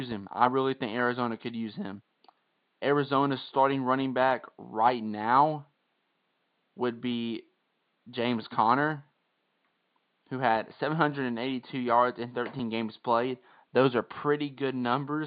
him. I really think Arizona could use him. Arizona's starting running back right now would be James Conner, who had 782 yards in 13 games played. Those are pretty good numbers,